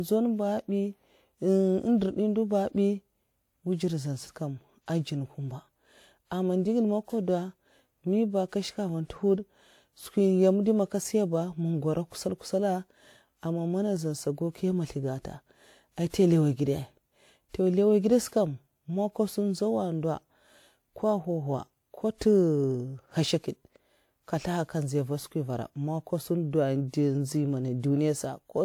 èn ndirdi nduba kagiya bi wujar zan kam èh djènè kumba amwi na sa makwo do sa miy ba èh kèdka kabi' skwi nyèm man ka ssiya ba' èn gwura'a nkusal nkusal mwi masliga n' ntè ntè ndo man ko tè hashèkèd ko skwi vara man